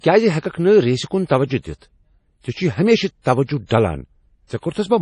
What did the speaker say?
کیٛاز ہیٚککھ نہٕ ریسِہ کُن توجہ دتھ؟ ژےٚ چھُے ہمیشہٕ توجہ ڈلان ۔ژےٚ کوٚرتھس بہ